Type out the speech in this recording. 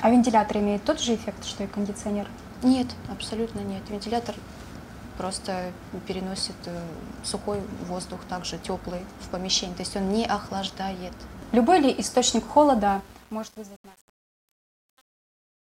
А вентилятор имеет тот же эффект, что и кондиционер? Нет, абсолютно нет. Вентилятор просто переносит э, сухой воздух, также теплый в помещение, то есть он не охлаждает. Любой ли источник холода может вызвать насморк? Ну, сам по себе